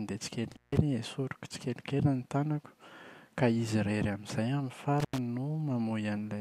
mandeha tsikelikely, esoriko tsikelikely ny tanako, ka izy irery amin’izay amin’ny farany no mamoy an’ilay